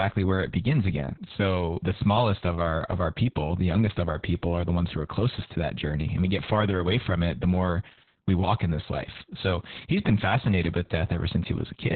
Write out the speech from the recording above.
exactly where it begins again. So the smallest of our of our people, the youngest of our people are the ones who are closest to that journey. And we get farther away from it the more we walk in this life. So he's been fascinated with death ever since he was a kid,